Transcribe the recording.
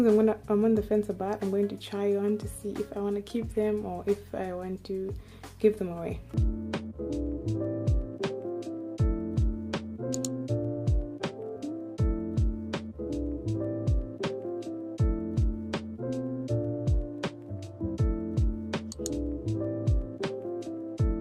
i'm gonna i'm on the fence about i'm going to try on to see if i want to keep them or if i want to give them away